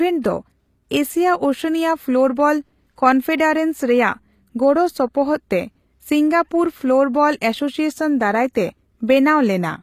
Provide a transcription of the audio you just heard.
Event ᱫᱚ Asia Oceania football confederation ᱨᱮᱭᱟᱜ ᱜᱚᱲᱚᱼᱥᱚᱯᱚᱦᱚᱫ ᱛᱮ ᱥᱤᱝᱜᱟᱯᱩᱨ ᱯᱷᱚᱳᱨᱵᱚᱞ ᱮᱥᱳᱥᱤᱭᱮᱥᱚᱱ ᱫᱟᱨᱟᱭᱛᱮ ᱵᱮᱱᱟᱣ ᱞᱮᱱᱟ ᱾